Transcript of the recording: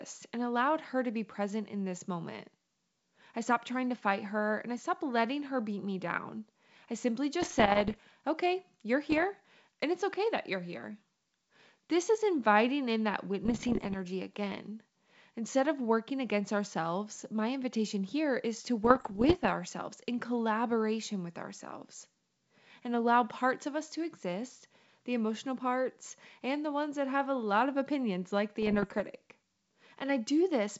and allowed her to be present in this moment. I stopped trying to fight her and I stopped letting her beat me down. I simply just said, Okay, you're here, and it's okay that you're here. This is inviting in that witnessing energy again. Instead of working against ourselves, my invitation here is to work with ourselves in collaboration with ourselves and allow parts of us to exist, the emotional parts, and the ones that have a lot of opinions, like the inner critic. And I do this